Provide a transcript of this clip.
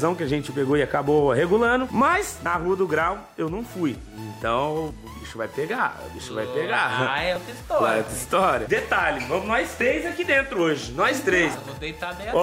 que a gente pegou e acabou regulando. Mas na Rua do Grau eu não fui. Então bicho vai pegar, o bicho vai pegar. Ah, é outra história. Lá é outra história. Detalhe, vamos nós três aqui dentro hoje. Nós três. Ah, vou deitar dentro.